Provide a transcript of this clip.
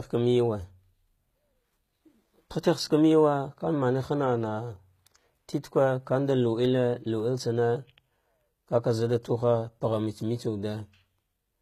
ghdkam yuwe pahte gheh tsakam yuwe, kan mene hana ana tetque amada lu ethsane kavazada tuha mbe tse mefse